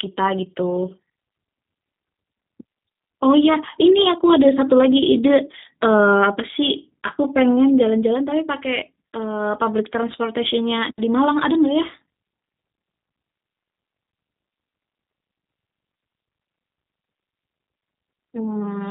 kita gitu. Oh ya, ini aku ada satu lagi ide. Eh, apa sih? Aku pengen jalan-jalan tapi pakai eh, public transportationnya di Malang ada nggak ya? Hmm,